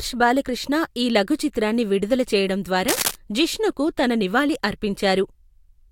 బాలకృష్ణ ఈ లఘు చిత్రాన్ని విడుదల చేయడం ద్వారా జిష్ణుకు తన నివాళి అర్పించారు.